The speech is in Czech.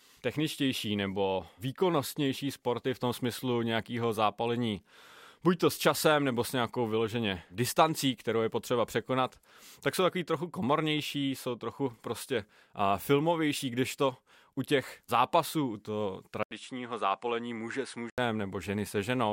techničtější nebo výkonnostnější sporty v tom smyslu nějakého zápalení buď to s časem nebo s nějakou vyloženě distancí, kterou je potřeba překonat, tak jsou takový trochu komornější, jsou trochu prostě a, filmovější, když to u těch zápasů, to tradičního zápolení muže s mužem nebo ženy se ženou,